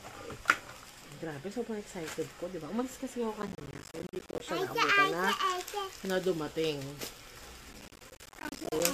Grabe, sobrang excited ko, Diba? ba? Umalis kasi ako kanina. So, hindi ko siya naabutan na, na dumating. So, yung